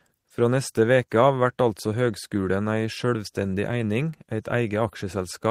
Frå neste veke av vert altså høgskulen ei sjølvstendig eining, eit eige aksjeselskap